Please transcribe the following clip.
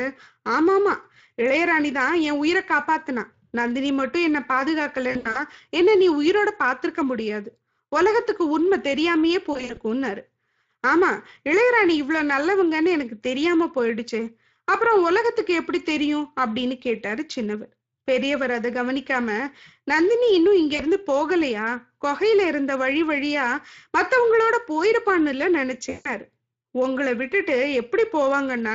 ஆமாமா இளையராணி தான் என் உயிரை காப்பாத்தினா நந்தினி மட்டும் என்னை பாதுகாக்கலைன்னா என்ன நீ உயிரோட பார்த்துருக்க முடியாது உலகத்துக்கு உண்மை தெரியாமையே போயிருக்கும்னாரு ஆமா இளையராணி இவ்வளோ நல்லவங்கன்னு எனக்கு தெரியாம போயிடுச்சே அப்புறம் உலகத்துக்கு எப்படி தெரியும் அப்படின்னு கேட்டாரு சின்னவர் பெரியவர் அதை கவனிக்காம நந்தினி இன்னும் இங்கேருந்து போகலையா கொகையில இருந்த வழி வழியா மற்றவங்களோட போயிருப்பான்னுல நினைச்சேனாரு உங்களை விட்டுட்டு எப்படி போவாங்கன்னான்னு